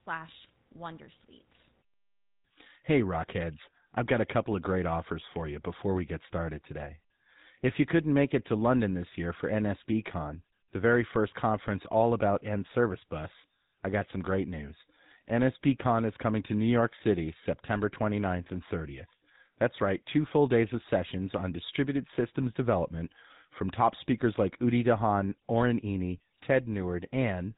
slash Wondersuite. Hey, Rockheads, I've got a couple of great offers for you before we get started today. If you couldn't make it to London this year for NSBCon, the very first conference all about NServiceBus, I got some great news. NSBCon is coming to New York City September 29th and 30th. That's right, two full days of sessions on distributed systems development from top speakers like Udi Dahan, Oren Eini, Ted Neward, and